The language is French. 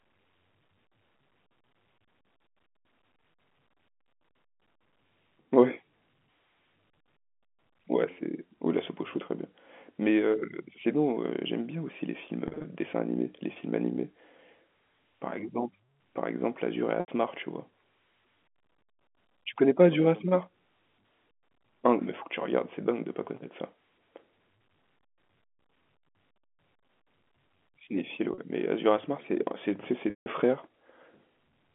Ouais. Ouais, c'est. Oui, la soupe au chou, très bien. Mais euh, sinon, euh, j'aime bien aussi les films euh, dessins animés, les films animés. Par exemple, par exemple, Azur et Asmar, tu vois. Tu connais pas Azur et Asmar? Hein, mais faut que tu regardes, c'est dingue de pas connaître ça. Cinéphile, ouais. Mais Azur et Asmar, c'est c'est tu sais, c'est frères.